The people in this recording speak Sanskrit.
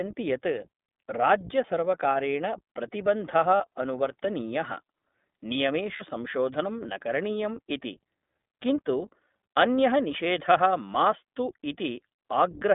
यत् राज्यसर्वकारेण प्रतिबन्धः अनुवर्तनीयः, नियमेषु संशोधनं न करणीयम् इति, किन्तु अन्यः निषेधः मास्तु इति आग्रहं